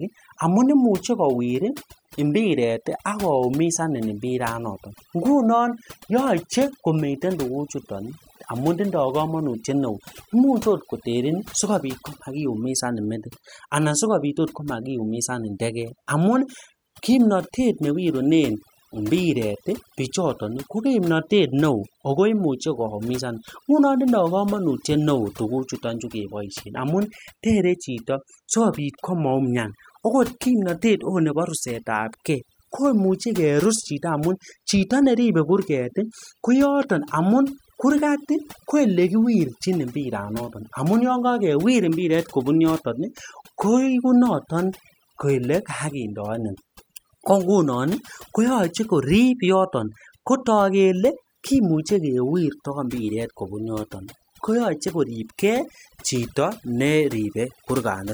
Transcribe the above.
amun imuchel kowir impiret akoumisanin impiranoton ingunon yoche komiten tuguchoton anum tindoi komonutyet neo imuch ot koterin simakiumisanin akot metit simakiumisanin tegek amun kimnatet mewirunen impiret ii bichoton ko kimnotet neo ingunon tindoi komonutyet neo tuguchuton amun tere chito sikobit komaumian akot kimnatet nebo rusetsbgei komuche kiumisan amun chito neribe kurget koyoton amun kurgat koelekiwirji impiranoton amun yon kakawir impiret kobun yoten koigu noton kole kakesindanin ingunon yoche korib yoton ingunon kimuche kewirtoi impiret kobun yoton koyoche koribgei chito neribei kurganiton